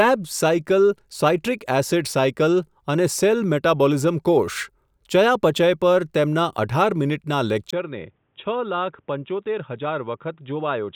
crabs cycle, citric acid cycle અને cell metabolism કોષ, ચયાપચય પર તેમના અઢાર મિનિટના લેકચરને, છ લાખ પંચોતેર હજાર વખત જોવાયો